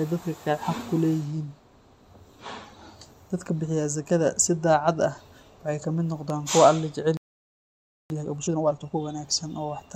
dadka kale xaq u leeyihiin. Dadka bixiya zakada si daacad ah waxay ka mid noqdaan kuwa Alle jecel yahay oo bulshaduna u aragto kuwo wanaagsan oo wax